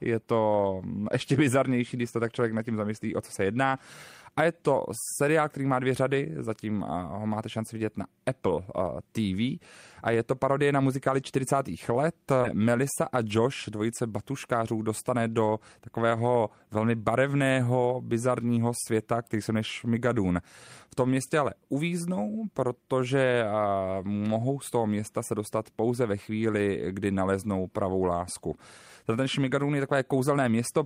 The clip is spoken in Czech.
je to ještě bizarnější, když to tak člověk nad tím zamyslí, o co se jedná. A je to seriál, který má dvě řady, zatím eh, ho máte šanci vidět na Apple eh, TV. A je to parodie na muzikály 40. let, eh, Melissa a Josh, dvojice batuškářů, dostane do takového velmi barevného, bizarního světa, který se jmenuje Šmigadun. V tom městě ale uvíznou, protože mohou z toho města se dostat pouze ve chvíli, kdy naleznou pravou lásku. Ten, ten Šmigadoun je takové kouzelné město